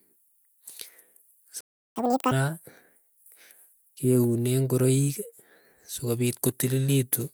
Sapunit kora keunee ngoroik, sokopit kotililitu.